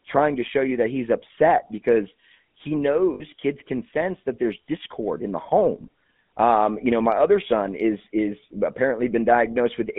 trying to show you that he's upset because he knows kids can sense that there's discord in the home um, you know, my other son is is apparently been diagnosed with